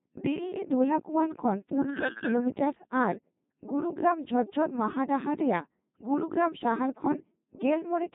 ᱫᱤᱞᱞᱤ ᱫᱷᱳᱞᱟᱠᱩᱣᱟᱱ ᱠᱷᱚᱱ ᱯᱩᱱᱜᱮᱞ ᱠᱤᱞᱳᱢᱤᱴᱟᱨ ᱟᱨ ᱜᱩᱨᱩᱜᱨᱟᱢᱼ ᱡᱷᱚᱡᱽᱡᱚᱨ ᱢᱟᱦᱟᱰᱟᱦᱟᱨ ᱨᱮᱭᱟᱜ ᱜᱩᱨᱩᱜᱨᱟᱢ ᱥᱟᱦᱟᱨ ᱠᱷᱚᱱ ᱜᱮᱞᱢᱚᱲᱮ